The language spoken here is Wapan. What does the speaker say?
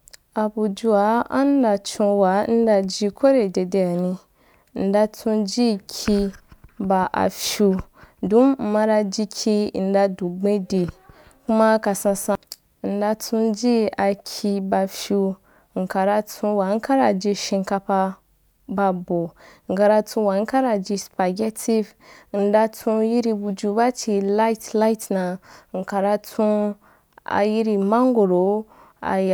Abujua am dachonwaa nnaji kwende dede anî, ndachon jii ki ba ashu, don m mara ji ki ndadu gbendi, kuma ka sansan- nda chon ji aki ba shu, nkam chan waa nka ra ji ashimkapa ba bo mkara chon waa nkrata ji spagetir ndachon iri buju baachi light light naa, nkara chon a yirî mangoro,